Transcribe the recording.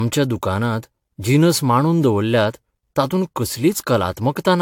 आमच्या दुकानांत जिनस मांडून दवल्ल्यात तातूंत कसलीच कलात्मकता ना